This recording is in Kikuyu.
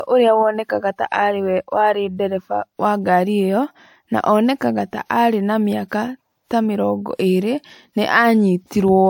ũrĩa wonekaga ta arĩ we warĩ ndereba wa ngari ĩyo, na onekaga ta arĩ na mĩaka ta 20 ,nĩ aanyitirũo.